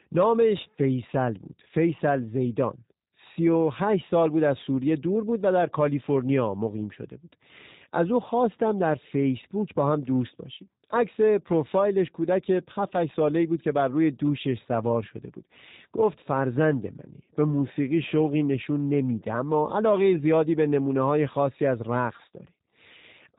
نامش فیصل بود فیصل زیدان هشت سال بود از سوریه دور بود و در کالیفرنیا مقیم شده بود از او خواستم در فیسبوک با هم دوست باشیم عکس پروفایلش کودک 7 ساله‌ای بود که بر روی دوشش سوار شده بود گفت فرزند منی به موسیقی شوقی نشون نمیده اما علاقه زیادی به نمونه های خاصی از رقص داره